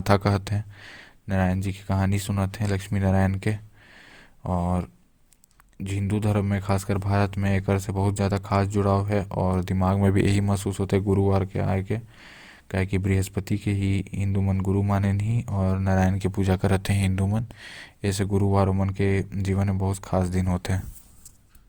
दर्शाई।